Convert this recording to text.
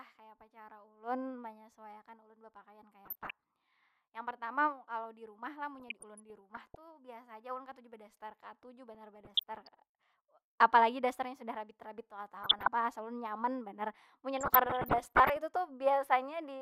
kayapa cara ulun menyesuaiakan ulun bapakaian kaya apa. Yang pertama kalau, munnya di rumah lah. Ulun di rumah tu biasa aja, ulun katuju badaster, katuju banar badaster. Apalagi daster yang sudah rabit- rabit tu. Katahu kanapa asa ulun nyaman banar. Munnya nukar daster itu tu biasanya di-